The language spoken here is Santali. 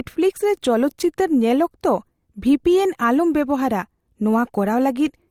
ᱱᱮᱴᱯᱷᱞᱤᱠᱥ ᱨᱮ ᱪᱚᱞᱚᱛ ᱪᱤᱛᱟᱹᱨ ᱧᱮᱞ ᱚᱠᱛᱚ ᱵᱷᱤ ᱯᱤ ᱮᱱ ᱟᱞᱚᱢ ᱵᱮᱵᱚᱦᱟᱨᱼᱟ ᱾ ᱱᱚᱣᱟ ᱠᱚᱨᱟᱣ ᱞᱟᱹᱜᱤᱫ